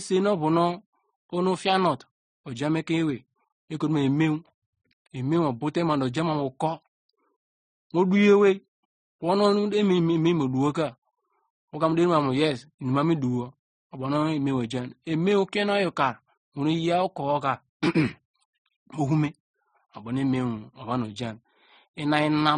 esen oyono ohonu fiya not mu ekein ewei mekutu mamu emany emany obowte madu ojeite mamu ukur mu dowo ewei wonu emany mu dowoka woka mu deri manu yes, mum abow miduwo oyi bonu emany ojan emany okienu oyi okar mu yor ukor woka mu hume mubow nu emany ovanu ojan ina inam